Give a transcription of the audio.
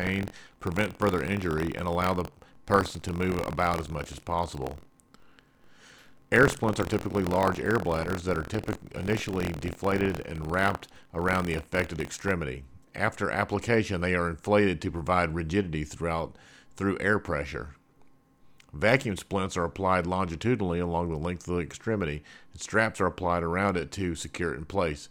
pain, prevent further injury, and allow the person to move about as much as possible. Air splints are typically large air bladders that are typically initially deflated and wrapped around the affected extremity. After application, they are inflated to provide rigidity throughout through air pressure. Vacuum splints are applied longitudinally along the length of the extremity, and straps are applied around it to secure it in place.